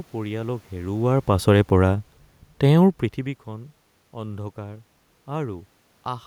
পৰিয়ালক হেৰুওৱাৰ পাছৰে পৰা তেওঁৰ পৃথিৱীখন অন্ধকাৰ আৰু